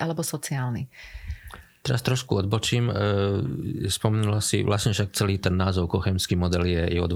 alebo sociálny. Teraz trošku odbočím. E, spomenula si, vlastne však celý ten názov Kochemský model je, je